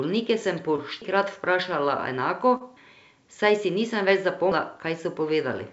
Bolnike sem po štirikrat vprašala enako, saj si nisem več zapomnila, kaj so povedali.